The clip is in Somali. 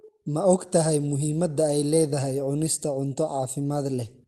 Ma ogtahay muhiimada ay leedahay cunista cunto caafimaad leh?